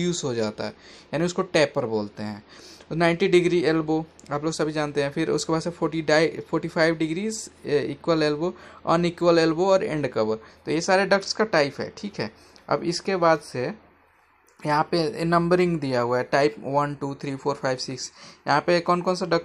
reduce हो जाता है यानी उसको टेपर बोलते हैं नाइन्टी डिग्री एल्बो आप लोग सभी जानते हैं फिर उसके बाद से फोर्टी डाई forty five degrees equal elbow unequal elbow और एंड कवर तो ये सारे डक्ट्स का टाइप है ठीक है अब इसके बाद से यहाँ पे नंबरिंग दिया हुआ है type one two three four five six यहाँ पे कौन कौन सा डक्ट